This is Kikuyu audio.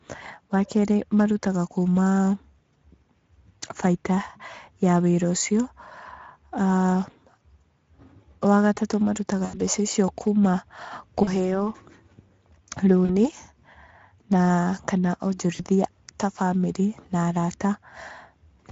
Wa kerĩ marutaga kuuma baita ya wĩra ucio. Wagatatũ marutaga mbeca icio kuuma kũheo rũni, na kana onjorithia ta bamĩrĩ na arata.